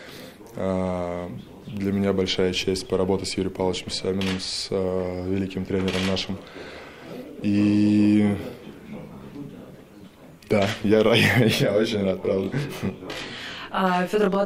А, для меня большая честь поработать с Юрием Павловичем Савиным, с а, великим тренером нашим. И да, я, я, я очень рад, правда. А, Федор, была